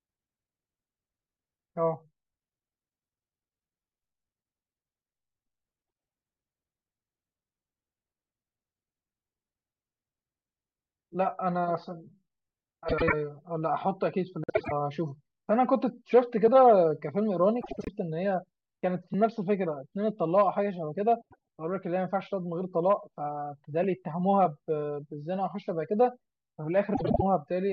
اه لا انا ايوه ايوه آه، لا احط اكيد في الليسته اشوفه فانا كنت شفت كده كفيلم ايراني كنت شفت ان هي كانت في نفس الفكره اتنين اتطلقوا أو حاجه شبه كده قالوا لك اللي هي ما ينفعش تقعد من غير طلاق فبالتالي اتهموها ب- بالزنا او حاجه شبه كده ففي الاخر ردموها بالتالي